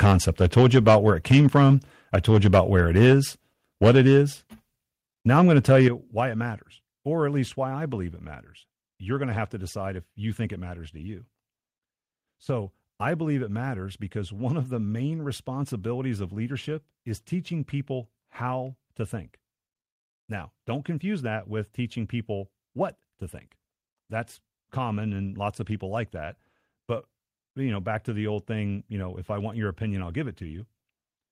concept. I told you about where it came from. I told you about where it is what it is. Now I'm going to tell you why it matters, or at least why I believe it matters. You're going to have to decide if you think it matters to you. So I believe it matters because one of the main responsibilities of leadership is teaching people how to think. Now, don't confuse that with teaching people what to think. That's common and lots of people like that. But, you know, back to the old thing, you know, if I want your opinion, I'll give it to you.